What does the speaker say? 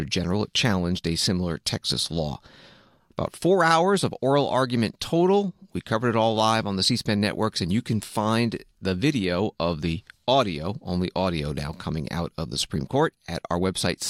General, challenged a similar Texas law. About four hours of oral argument total. We covered it all live on the C SPAN networks, and you can find the video of the audio, only audio now coming out of the Supreme Court, at our website